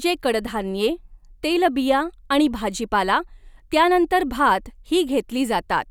कडधान्ये, तेलबिया आणि भाजीपाला, त्यानंतर भात, ही घेतली जातात.